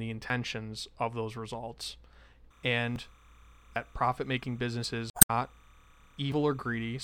the intentions of those results. And that profit making businesses not evil or greedy.